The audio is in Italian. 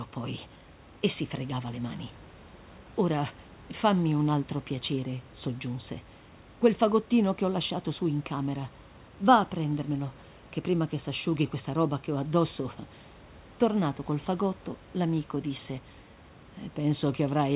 poi. E si fregava le mani. Ora fammi un altro piacere, soggiunse. Quel fagottino che ho lasciato su in camera. Va a prendermelo, che prima che s'asciughi questa roba che ho addosso. Tornato col fagotto, l'amico disse: eh, Penso che avrai